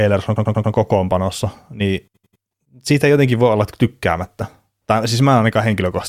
Ehlers on kokoonpanossa, niin siitä jotenkin voi olla tykkäämättä. Tai siis mä en ainakaan henkilökohtaisesti